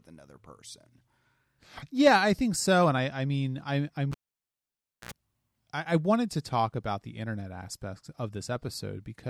with another person. Yeah, I think so. And I, I mean, I, I'm I, I wanted to talk about the internet aspects of this episode